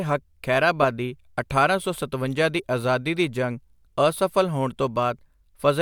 ਹੱਕ ਖੈਰਾਬਾਦੀ ਅਠਾਰਾਂ ਸੌ ਸਤਵੰਜਾ ਦੀ ਆਜ਼ਾਦੀ ਦੀ ਜੰਗ ਅਸਫ਼ਲ ਹੋਣ ਤੋਂ ਬਾਅਦ ਫਜ਼ਲ